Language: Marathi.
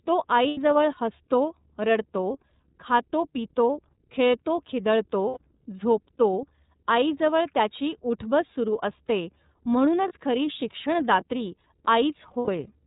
तो आईजवळ हसतो, रडतो, खातोपितो, खेळतो खिदळतो, झोपतो, आईजवळ त्याची ऊठबस सुरू असते, म्हणूनच खरी शिक्षणदात्री आईच होय.